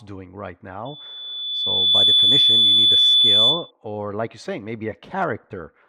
doing right now. So by definition, you need a skill or, like you're saying, maybe a character